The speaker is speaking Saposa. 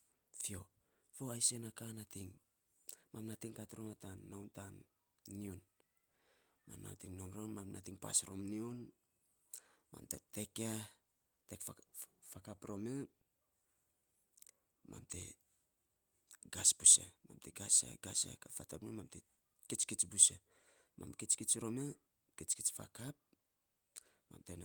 fio a isen na ka nating, mam nating kat rom ya tan noun tan nyiun. Mam nating nom rom mam nating pas rom nyiun, ma te tek ya, tek fakap rom ya, mam te kas bus ya, kas ya kas ya. mam te kit kits ya. Kitskits fakap mam te